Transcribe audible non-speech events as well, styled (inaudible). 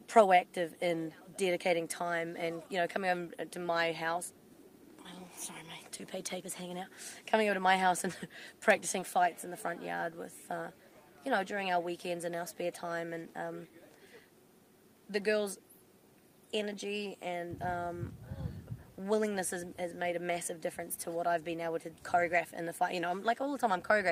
proactive in dedicating time and, you know, coming over to my house. Oh, sorry, my toupee tape is hanging out. Coming over to my house and (laughs) practicing fights in the front yard with, uh, you know, during our weekends and our spare time. And um, the girls' energy and um, willingness has, has made a massive difference to what I've been able to choreograph in the fight. You know, I'm like all the time I'm choreographing,